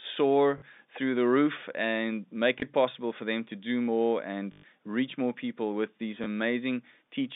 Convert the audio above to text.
soar through the roof and make it possible for them to do more and reach more people with these amazing